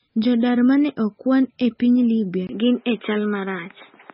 Jodar maneokwano epiny Libya gin e chal marach